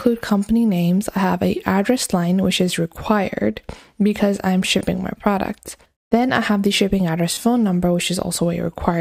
include company names. I have a address line, which is required because I'm shipping my product. Then I have the shipping address phone number, which is also a required